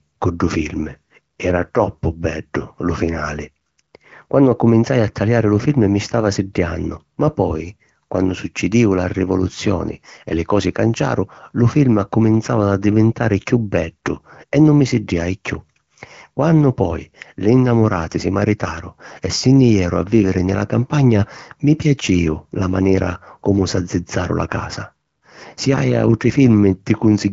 cu ddu film. Era troppu beddu lu finali. Quannu accuminzai a taliari lu film mi stava siddiannu, ma poi, quannu succidìu la rivoluzioni e li cosi canciaru, lu film accuminzàu ad addivintari chiù beddu e nun mi siddiai chiù. Quannu poi li nnamurati si maritaru e si nni jeru a vìviri nni la campagna, mi piacìu la manera comu s'azzizzaru la casa. Si hai àutri film di